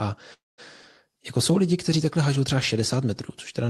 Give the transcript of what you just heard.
a jako jsou lidi, kteří takhle hážou třeba 60 metrů, což teda